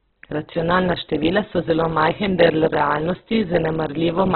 Racionalna števila so zelo majhen del realnosti, zanemarljivo